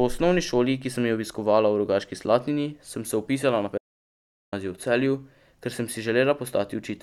osnovni šoli, ki sem jo obiskovala v Rogaški Slatini, sem se vpisala na gimnazijo v Celju, ker sem si želela postati